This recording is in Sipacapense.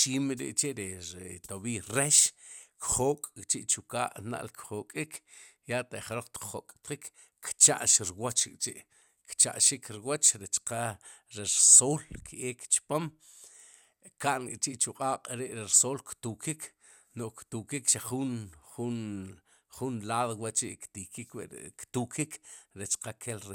ixiim ixiim re ri chi ri toviy rex kjok'k'chi'chu kaa' nál kjok'ik, ya ataq jroq tjok'tjik, kcha'xrwooch k'chi' kcha'xik rwooch rech qa ri rsool keek chpoom ka'n k'chi'chu q'aq' ri rsool ktukik no'j ktukik, xaq juun jun jun laad wa'chi' ktikik wi' ri ktukik rech qa kel